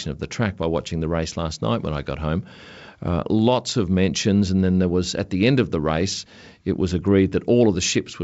of the track by watching the race last night when I got home. Uh, lots of mentions, and then there was at the end of the race, it was agreed that all of the ships